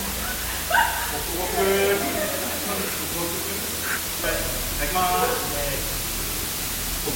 ホクホク。いただきます。